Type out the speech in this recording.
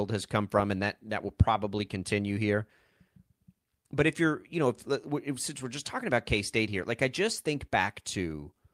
has come from, and that that will probably continue here. But if you're, you know, if, if, since we're just talking about K State here, like I just think back to